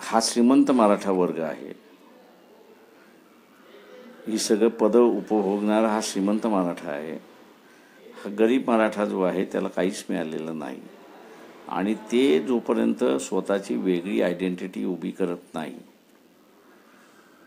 हा श्रीमंत मराठा वर्ग आहे ही सगळं पदं उपभोगणारा हा श्रीमंत मराठा आहे हा गरीब मराठा जो आहे त्याला काहीच मिळालेलं नाही आणि ते जोपर्यंत स्वतःची वेगळी आयडेंटिटी उभी करत नाही